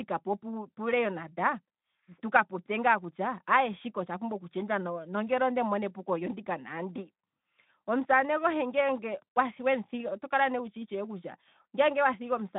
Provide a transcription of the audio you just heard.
athikapo pu- pu leonard tuka popye ngaa kutya shika otsha pumbwa oku tshendja nongele ondemu mona epuko ondika naandi, omusamane gohe ngeenge wemuthiga, oto kala ne wutshi kutya ngeenge wathiga omusamane